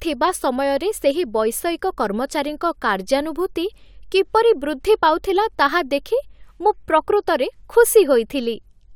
ଥିବା ସମୟରେ ସେହି ବୈଷୟିକ କର୍ମଚାରୀଙ୍କ କାର୍ଯ୍ୟାନୁଭୂତି କିପରି ବୃଦ୍ଧି ପାଉଥିଲା ତାହା ଦେଖି ମୁଁ ପ୍ରକୃତରେ ଖୁସି ହୋଇଥିଲି।